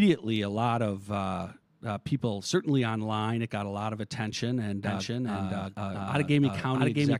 immediately a lot of uh, uh, people, certainly online, it got a lot of attention. And uh, uh, uh Outagamie County Executive